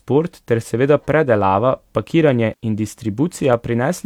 transport ter seveda predelava, pakiranje in distribucija prinesli